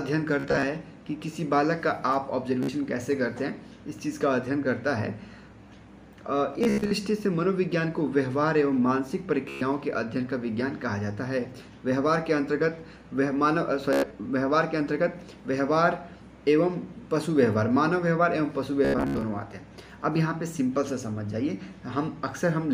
अध्ययन करता है कि किसी बालक का आप ऑब्जर्वेशन कैसे करते हैं इस चीज़ का अध्ययन करता है इस दृष्टि से मनोविज्ञान को व्यवहार एवं मानसिक प्रक्रियाओं के अध्ययन का विज्ञान कहा जाता है व्यवहार के अंतर्गत वह मानव सॉरी व्यवहार के अंतर्गत व्यवहार एवं पशु व्यवहार मानव व्यवहार एवं पशु व्यवहार दोनों आते हैं अब यहाँ पे सिंपल सा समझ जाइए हम अक्सर हम